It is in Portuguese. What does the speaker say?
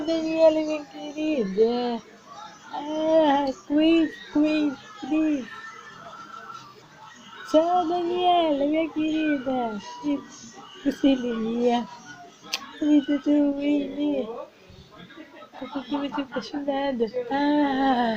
Daniela, minha querida. Ah, Queen, Queen, please. Tchau, Daniela, minha querida. Priscilinha. Vida do Winnie. Tô um pouquinho de apaixonada. Ah!